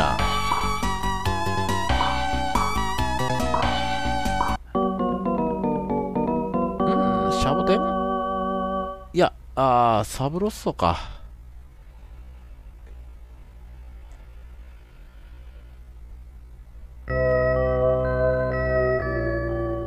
らんうんシャボテンいやあサブロッソか